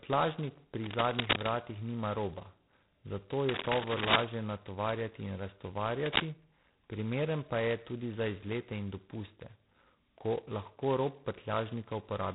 Prtljažnik pri zadnjih vratih nima roba, zato je tovor laže natovarjati in raztovarjati, primeren pa je tudi za izlete in dopuste, ko lahko rob prtljažnika uporabite